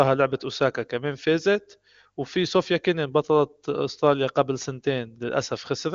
لعبه اوساكا كمان فازت وفي صوفيا كينين بطلة استراليا قبل سنتين للاسف